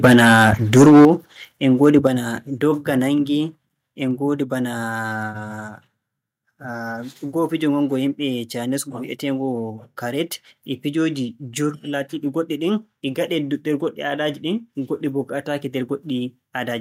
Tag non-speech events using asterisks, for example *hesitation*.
bana durwo, en ngoodi bana dogga-nanngee, en ngoodi bana ngoo fijo *hesitation* ngon ngo yimɓe Chinese, ngo wi'eteengo *noise* kaaret. E pijooji juur *noise* laatiiɗi goɗɗi ɗin e ngaɗee nder goɗɗi aadaaji ɗin goɗɗi boo ngaɗataake nder goɗɗi aadaaji